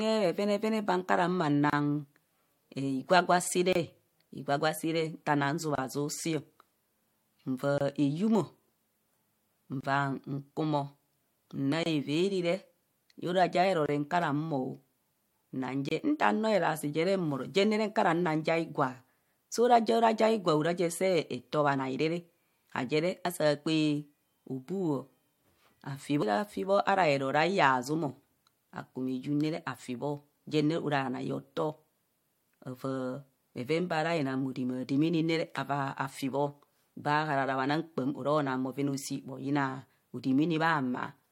nree bhevene vene kara ma nang higwa gwa sii ree higwo siiree higwa siiree nta nang zuzazu siilo nva eyum nva nkum. nang evere re. ora ja eroree nkura humo nang je. nta nroong erasi jere mbhoro jennere nkara nang ja igwa